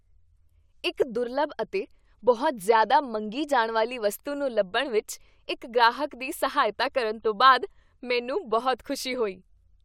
ਇੱਕ ਦੁਰਲੱਭ ਅਤੇ ਬਹੁਤ ਜ਼ਿਆਦਾ ਮੰਗੀ ਜਾਣ ਵਾਲੀ ਵਸਤੂ ਨੂੰ ਲੱਭਣ ਵਿੱਚ ਇੱਕ ਗ੍ਰਾਹਕ ਦੀ ਸਹਾਇਤਾ ਕਰਨ ਤੋਂ ਬਾਅਦ, ਮੈਂਨੂੰ ਬਹੁਤ ਖੁਸ਼ੀ ਹੋਈ